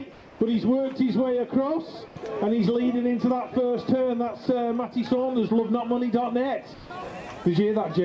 but he's worked his way across and he's leading into that first turn. That's uh, Matty Saunders, lovenotmoney.net. Did you hear that,